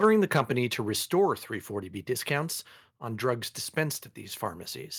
ordering the company to restore 340B discounts on drugs dispensed at these pharmacies.